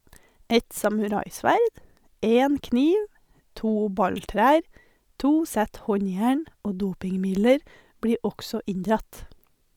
Et samuraisverd, en kniv, to balltrær, to sett håndjern og dopingmidler blir også inndratt.